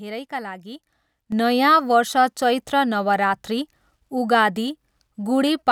धेरैका लागि, नयाँ वर्ष चैत्र नवरात्रि, उगादी, गुढी